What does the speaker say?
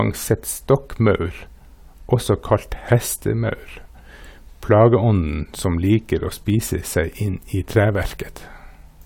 gang sett stokkmaur, også kalt hestemaur, plageånden som liker å spise seg inn i treverket?